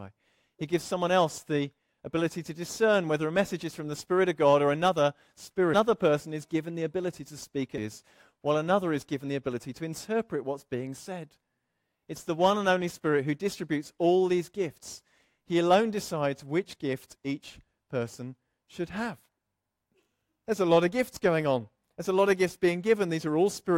He gives someone else the ability to discern whether a message is from the Spirit of God or another Spirit. another person is given the ability to speak in languages, while another is given the ability to interpret what's being said. It's the one and only Spirit who distributes all these gifts. He alone decides which gift each person should have. There's a lot of gifts going on. There's a lot of gifts being given. These are all